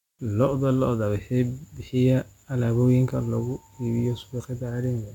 Lo'da lo'da ayaa bixiya alaabooyinka lagu iibiyo suuqyada caalamiga